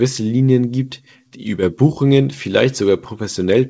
gewisse Linien gibt, die Überbuchungen vielleicht sogar professionell